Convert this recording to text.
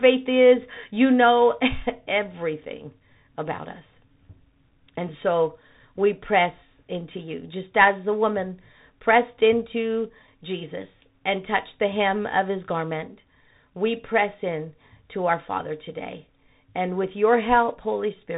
faith is. You know everything about us, and so we press into you, just as the woman pressed into Jesus and touched the hem of his garment. We press in to our Father today. And with your help, Holy Spirit,